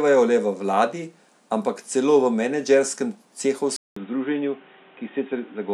le v vladi, ampak celo v menedžerskem cehovskem združenju, ki sicer